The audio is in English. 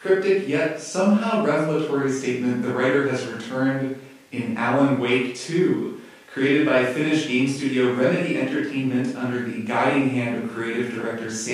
cryptic yet somehow revelatory statement, the writer has returned in Alan Wake 2, created by Finnish game studio Remedy Entertainment under the guiding hand of creative director Sam